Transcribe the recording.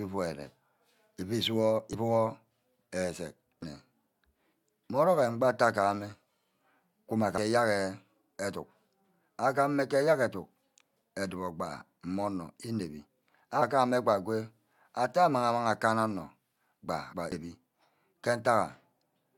wor ere-rem. ífí-fu wor eserk mmoroho egbi ntaguma-mme. wuneˈmme ke eyerk educk. agame ke eyerk educk edup gba mme onor ínep-bí. ava gba ínep-bi ke ntack ha